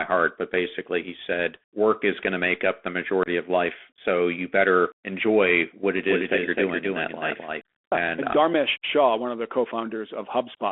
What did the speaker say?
heart, but basically he said, Work is going to make up the majority of life. So you better enjoy what it is that you're doing in that life. Uh, and, and uh, Dharmesh Shah, one of the co founders of HubSpot,